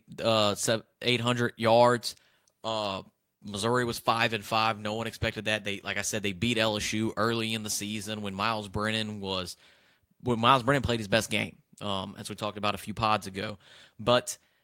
uh 800 yards uh Missouri was 5 and 5 no one expected that they like I said they beat LSU early in the season when Myles Brennan was when Myles Brennan played his best game um as we talked about a few pods ago but